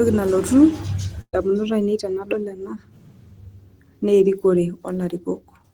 nalotu indamunot ainei tenadol ena nee erikore olarikok